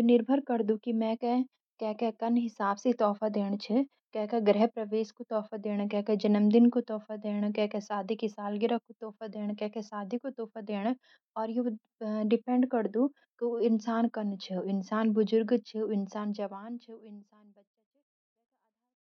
निर्भर करदू छ कि मैंक के हिसाब सी तोहफा देन छ। के का गृह प्रवेश कु तोहफा देन के का जन्मदिन कु तोहफा देन, के का शादी की सालगिरह कु तोहफा देन, के का शादी कु तोहफा देन यू डिपेंड करदू की ऊ इन्सान कनु छ, उ इंसान जवान छ, बुजुर्ग छ, बच्चा छ वेका आधार